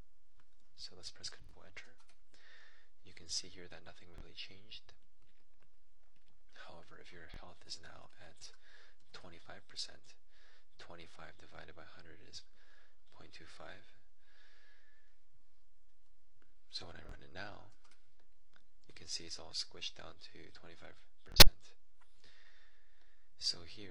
So let's press Control Enter. You can see here that nothing really changed. However, if your health is now at 25%, 25 divided by 100 is 0.25. So when I run it now, you can see it's all squished down to 25%. So here,